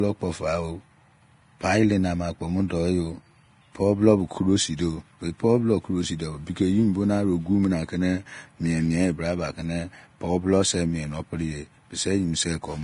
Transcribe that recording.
bulo gao pilire ama kpo omu doi yo psv bulo krosiado be krosido ne arogumiene kon baku bo por bulo si mie o ise yiminise se komulo